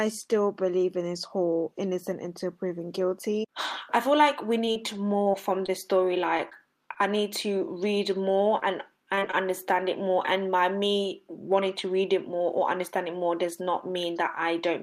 still believe in this whole innocent until proven guilty. I feel like we need more from this story. Like, I need to read more and and understand it more and my me wanting to read it more or understand it more does not mean that I don't